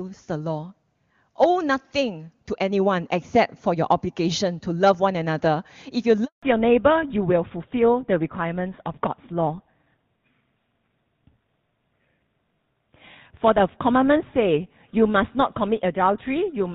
the law. Owe nothing to anyone except for your obligation to love one another. If you love your neighbor, you will fulfill the requirements of God's law. For the commandments say, you must not commit adultery, you